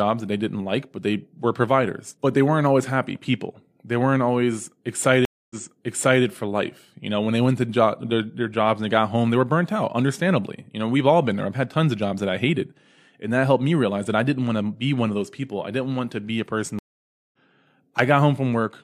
jobs that they didn't like, but they were providers. But they weren't always happy people they weren't always excited for life. You know, when they went to jo- their, their jobs and they got home, they were burnt out, understandably. You know, we've all been there. I've had tons of jobs that I hated. And that helped me realize that I didn't want to be one of those people. I didn't want to be a person I got home from work,